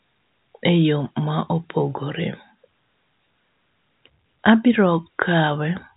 e yo ma opogore, abiro kawe